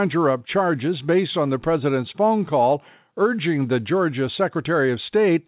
conjure up charges based on the president's phone call urging the Georgia Secretary of State